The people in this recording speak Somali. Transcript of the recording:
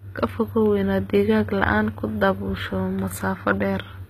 Ka fogow inaad digaag la'aan ku daabusho masaafo dheer.